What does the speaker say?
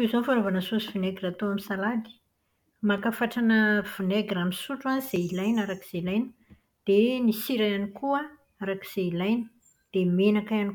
Toy izao ny fanaovana saosy vinaigira atao amin'ny salady. Maka fatrana vinaingira amin'ny sotro an, izay ilaina araka izay ilaina. Dia ny sira ihany koa araka izay ilaina. Dia ny menaka ihany